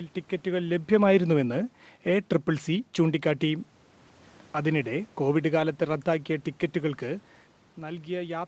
ടിക്കറ്റുകൾ ലഭ്യമായിരുന്നുവെന്ന് A triple C ചൂണ്ടിക്കാട്ടി അതിനിടെ കോവിഡ് കാലത്ത് റദ്ദാക്കിയ ടിക്കറ്റുകൾക്ക് നൽകിയ